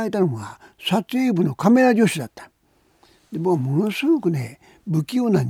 れたのが撮影部のカメラ女子だった。で僕はものすごくね不器用な